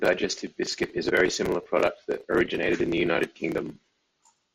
digestive biscuit is a very similar product that originated in the United Kingdom.